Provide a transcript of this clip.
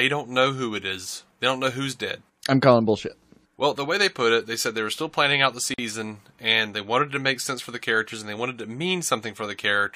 they don't know who it is. They don't know who's dead. I'm calling bullshit. Well, the way they put it, they said they were still planning out the season and they wanted to make sense for the characters and they wanted to mean something for the characters